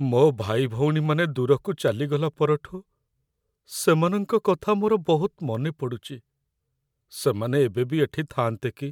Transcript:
ମୋ' ଭାଇଭଉଣୀମାନେ ଦୂରକୁ ଚାଲିଗଲା ପରଠୁ, ସେମାନଙ୍କ କଥା ମୋର ବହୁତ ମନେପଡ଼ୁଚି । ସେମାନେ ଏବେବି ଏଠି ଥାଆନ୍ତେ କି!